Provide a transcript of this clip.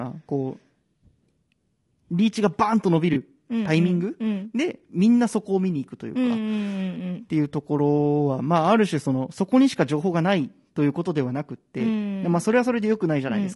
なこうリーチがバンと伸びるタイミング、でみんなそこを見に行くというか、っていうところは、まあ、ある種そのそこにしか情報がないということではなくって、まあ、それはそれでよくないじゃないです